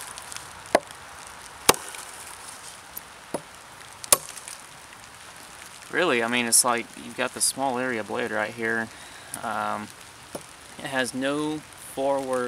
really, I mean, it's like you've got the small area blade right here. Um, it has no forward